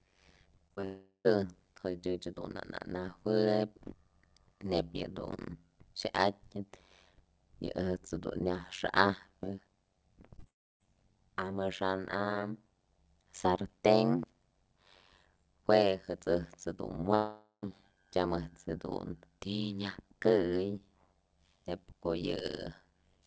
Pues ëch jedun na najuëb neyb yëdun xa'atyë yë ëjt's jedun nyaj xa'ajpyë amaxa'an am sarten jue ëjt's jedun tyam ëjt's jedun ti'i nyaj këy nëyb ko'o